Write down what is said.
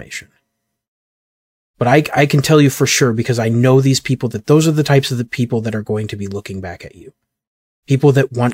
information. But I, I can tell you for sure because I know these people that those are the types of the people that are going to be looking back at you. People that want